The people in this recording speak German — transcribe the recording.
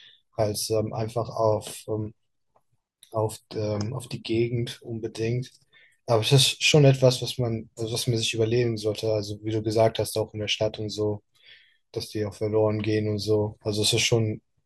als ähm, einfach auf, ähm, auf, ähm, auf die Gegend unbedingt. Aber es ist schon etwas, was man, also was man sich überlegen sollte. Also wie du gesagt hast, auch in der Stadt und so, dass die auch verloren gehen und so. Also es ist schon